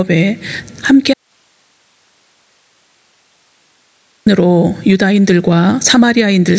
작업에 함께할 사건으로 유다인들과 사마리아인들